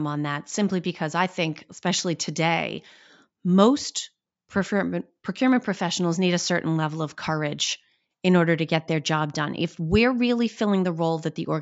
on that simply because I think, especially today, most procurement, procurement professionals need a certain level of courage in order to get their job done. If we're really filling the role that the